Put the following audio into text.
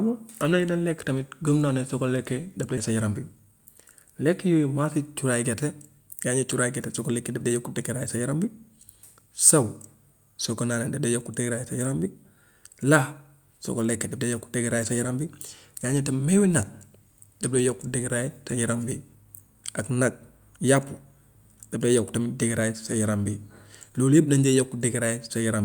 am na yenna lekk tamit gëm naa ni soo ko lekkee daf dee sa yaram bi. Lekk yooyu cuuraay gerte, gaa yi ne cuuraay gerte soo lekkee daf dee yokk dëgëraay sa yaram bi, sow soo ko naanee daf dee yokk dëgëraay sa yaram bi, laax soo ko lekkee daf dee yokk dëgëraay sa yaram bi, yaa ngi tamit meewi nag daf dee yokk dëgëraay sa yaram bi ak nag yàpp daf dee yokk tam dëgëraay sa yaram bi, loolu yëpp dañ dee yokk dëgëraay sa yaram